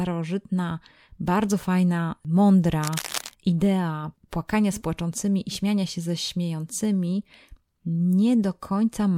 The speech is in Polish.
starożytna, bardzo fajna, mądra idea płakania z płaczącymi i śmiania się ze śmiejącymi nie do końca